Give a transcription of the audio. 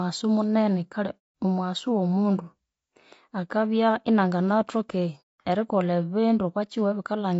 omughaso munene kale omughaso wo mundu akabya inanganathoke erikolha ebindu okwakyihughu ebikalhangirika